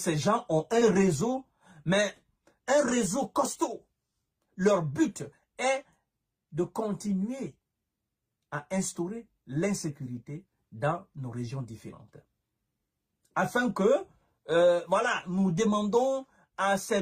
ces gens ont un réseau, mais un réseau costaud. Leur but est de continuer à instaurer l'insécurité dans nos régions différentes. Afin que euh, voilà, nous demandons à ces